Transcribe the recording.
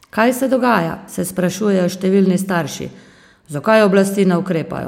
Kaj se dogaja, se sprašujejo številni starši, zakaj oblasti ne ukrepajo?